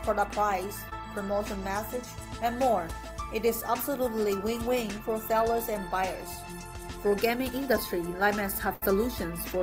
product price, promotion message, and more it is absolutely win-win for sellers and buyers. For gaming industry, Litemax have solutions for